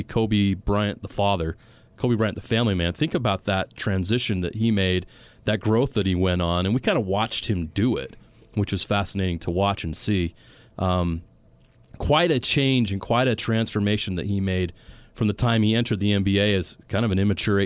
Kobe Bryant, the father, Kobe Bryant, the family man. Think about that transition that he made, that growth that he went on. And we kind of watched him do it, which was fascinating to watch and see. Um, quite a change and quite a transformation that he made from the time he entered the NBA as kind of an immature